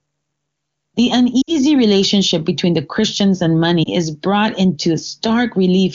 The uneasy relationship between the Christians and money is brought into stark relief